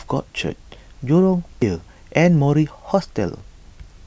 God Church Jurong Pier and Mori Hostel